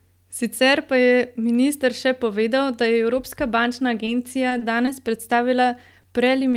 Sicer pa je minister še povedal, da je Evropska bančna agencija danes predstavila